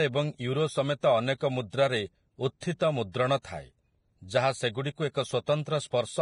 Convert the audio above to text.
ଏବଂ ୟୁରୋ ସମେତ ଅନେକ ମୁଦ୍ରାରେ ଉତ୍‌ଥିତ ମୁଦ୍ରଣ ଥାଏ, ଯାହା ସେଗୁଡ଼ିକୁ ଏକ ସ୍ୱତନ୍ତ୍ର ସ୍ପର୍ଶ